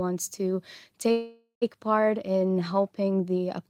wants to take part in helping the